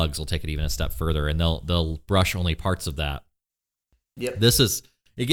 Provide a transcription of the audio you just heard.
lugs will take it even a step further, and they'll they'll brush only parts of that. Yep. This is it